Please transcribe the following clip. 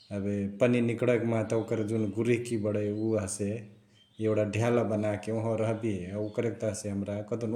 एबे पनिया निकडईक माहा त ओकर जुन गुर्हिकी बडै उ हसे एगुडा ढ्याला बनाके उहवा रहबिय । ओकरके त हसे हमरा कहदेउन